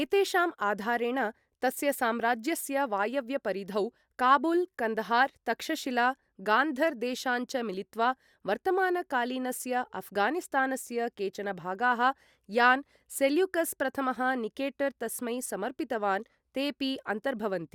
एतेषाम् आधारेण, तस्य साम्राज्यस्य वायव्यपरिधौ काबुल्, कन्दहार्, तक्षशिला, गान्धर देशान् च मिलित्वा वर्तमानकालीनस्य अफ्घानिस्तानस्य केचन भागाः, यान् सेल्यूकस् प्रथमः निकेटर् तस्मै समर्पितवान्, तेपि अन्तर्भवन्ति।